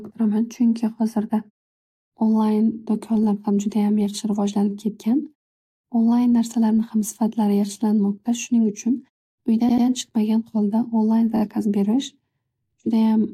yoqtiraman. Chunki hozirda online do'konlar ham judayam rivojlanib ketgan. Online narsalarni ham sifatlari yaxshilanmoqda. Shuning uchun uydan chiqmasdan online zakaz berish judayam